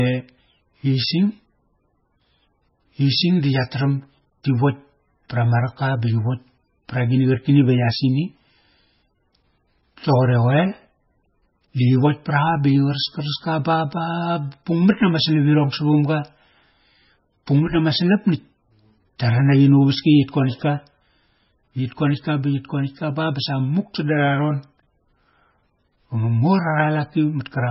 Da ising, ising di ya taram yi wotk prama raka ba yi wotk pra agini qarkani va yas ini toqor e qoel. Da yi wotk praqa ba yi qaraskaras ka ba, ba bungmat nama salavirong savamga. Bungmat nama salap natk, ya ranaqi nuvaski i yit qonatk ka. Yit konatk ka ba yit konatk ka ba, ba samuk sada araron. Ba ma mor ara alaki mat karak.